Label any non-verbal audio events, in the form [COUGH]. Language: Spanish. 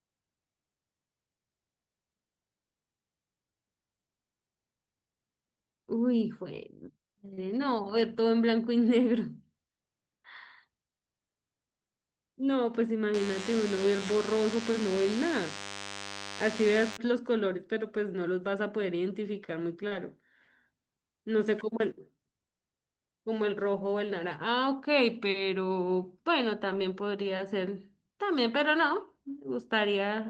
Uy, fue. No, ver todo en blanco y [LAUGHS] negro. No, pues imagínate uno ver borroso, pues no ver nada. Así veas los colores, pero pues no los vas a poder identificar muy claro. No sé cómo, como el rojo o el naranja. Ah, ok, pero bueno, también podría ser, también, pero no, me gustaría